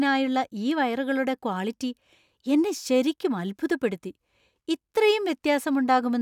വീടിനായുള്ള ഈ വയറുകളുടെ ക്വാളിറ്റി എന്നെ ശരിക്കും അത്ഭുതപ്പെടുത്തി . ഇത്രയും വ്യത്യാസം ഉണ്ടാകുമെന്ന്